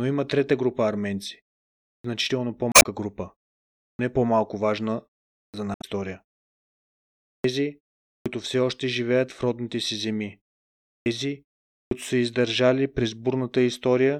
Но има трета група арменци, значително по-малка група, не по-малко важна за нашата история. Тези, които все още живеят в родните си земи, тези, които са издържали през бурната история